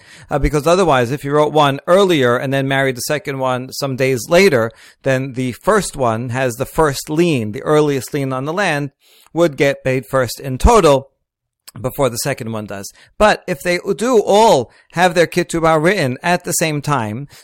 Uh, because otherwise, if he wrote one earlier and then married the second one some days later, then the first one has the first lien, the earliest lien on the land, would get paid first in total before the second one does. But if they do all have their ketubah written at the same time,